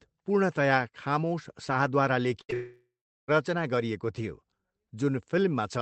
पूर्णतया खामोश शाहद्वारा लेखिएको रचना गरिएको थियो, जुन फिल्ममा छ